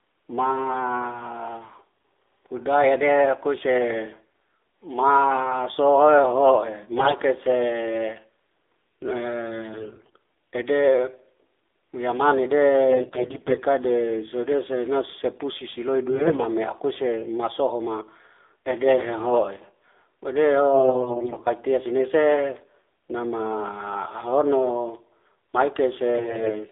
ma pudaya de akuse ma so hoe ho'e maikese e dede moyamanede pedu peka de sedeu seungas sepu sisi loe due mama e akuse masoho ma edehe heho'e made o makaltia sinese nama ahorno maikkese